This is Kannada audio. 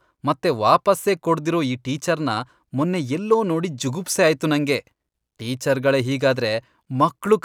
ಮತ್ತೆ ವಾಪಸ್ಸೇ ಕೊಡ್ದಿರೋ ಆ ಟೀಚರ್ನ ಮೊನ್ನೆ ಎಲ್ಲೋ ನೋಡಿ ಜುಗುಪ್ಸೆ ಆಯ್ತು ನಂಗೆ. ಟೀಚರ್ಗಳೇ ಹೀಗಾದ್ರೆ ಮಕ್ಳು